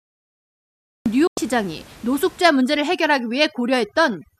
뉴욕 시장이 노숙자 문제를 해결하기 위해 고려했던